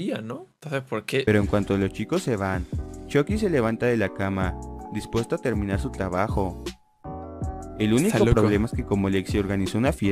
¿no? Entonces, ¿por qué? Pero en cuanto los chicos se van, Chucky se levanta de la cama, dispuesto a terminar su trabajo. El único problema es que como Lexi organizó una